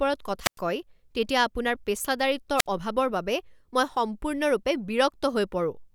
ওপৰত কথা কয় তেতিয়া আপোনাৰ পেচাদাৰিত্বৰ অভাৱৰ বাবে মই সম্পূৰ্ণৰূপে বিৰক্ত হৈ পৰোঁ।